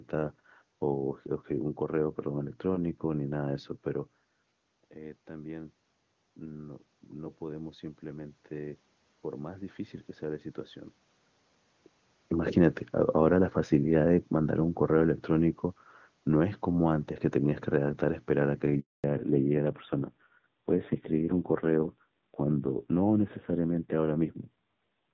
carta o, o que- un correo, perdón, electrónico, ni nada de eso, pero eh, también no, no podemos simplemente, por más difícil que sea la situación, Imagínate, a- ahora la facilidad de mandar un correo electrónico no es como antes que tenías que redactar, esperar a que a- le llegue a la persona. Puedes escribir un correo cuando no necesariamente ahora mismo,